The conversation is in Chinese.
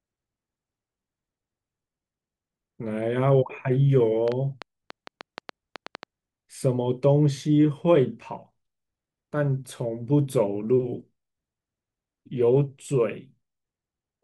来呀、啊，我还有哦什么东西会跑，但从不走路，有嘴